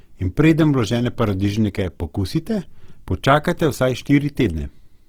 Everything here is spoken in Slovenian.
in preden vložene paradižnike pokusite, počakajte vsaj štiri tedne.